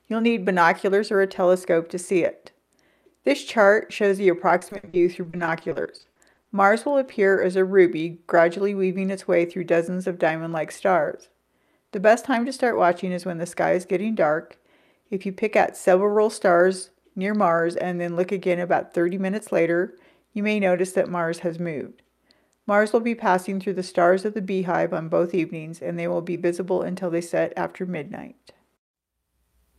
you'll need binoculars or a telescope to see it. This chart shows the approximate view through binoculars. Mars will appear as a ruby, gradually weaving its way through dozens of diamond like stars. The best time to start watching is when the sky is getting dark. If you pick out several stars near Mars and then look again about 30 minutes later, you may notice that Mars has moved. Mars will be passing through the stars of the beehive on both evenings, and they will be visible until they set after midnight.